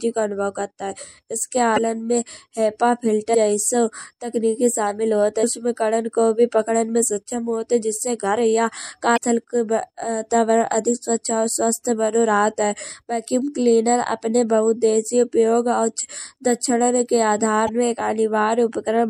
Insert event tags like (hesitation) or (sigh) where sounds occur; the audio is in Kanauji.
को अनुभव करत है। इसके मॉडलन में हिपहॉप फिल्टर जैसो तकनीकी शामिल होत है। सूक्ष्म कड़न को भी पकड़न में सक्षम होत है जिससे घर या कार्यस्थल (hesitation) को वातावरण अधिक स्वच्छ और स्वस्थ बनो रहत है। वैक्क्युम क्लीनर अपने बहु उद्देशीय (hesitation) और दक्षिदान के आधार में एक अनिवार्य उपकरण